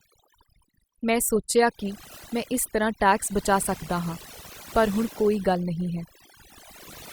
ਮੈਂ ਸੋਚਿਆ ਕੀ ਮੈਂ ਇਸ ਤਰ੍ਹਾਂ ਟੈਕਸ ਬਚਾ ਸਕਦਾ ਹਾਂ, ਪਰ ਹੁਣ ਕੋਈ ਗੱਲ ਨਹੀਂ ਹੈ